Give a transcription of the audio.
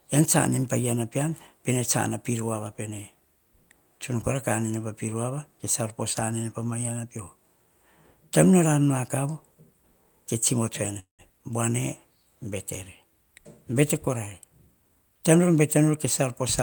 ean tsa anem pa iana pean pene tsa anai pah pi ruava pene. Tsun kora kah anene pa piruava peoh taim nor an vakavu. Tsibo tsoe ene bua betere, bete korai. Taim nor bete nor ke salpos